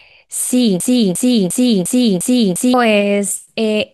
Sí, es, eh,